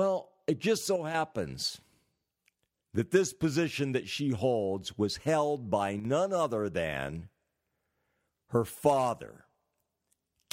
Well, it just so happens that this position that she holds was held by none other than her father,